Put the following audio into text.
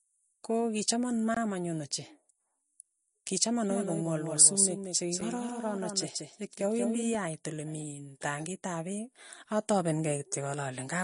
ko kichaman mamanyu ochei, kichama akoi kong'walwo sumek che kikororon ochei, ko kyawendi ait ole mi in tamng'it ap peek, atapen kei kityok ale ale ng'a